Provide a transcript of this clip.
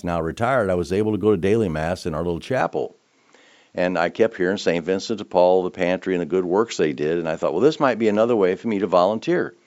Now retired, I was able to go to daily mass in our little chapel. And I kept hearing St. Vincent de Paul, the pantry, and the good works they did. And I thought, well, this might be another way for me to volunteer.